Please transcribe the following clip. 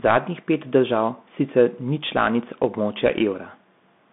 Zadnjih pet držav sicer ni članic območja evra.